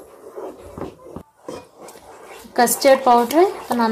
custard powder ഇപ്പം